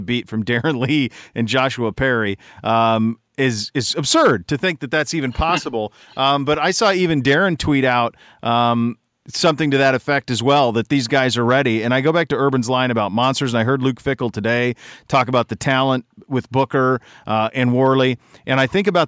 beat from Darron Lee and Joshua Perry um, is is absurd to think that that's even possible. Um, but I saw even Darron tweet out um, something to that effect as well that these guys are ready. And I go back to Urban's line about monsters, and I heard Luke Fickell today talk about the talent with Booker uh, and Worley, and I think about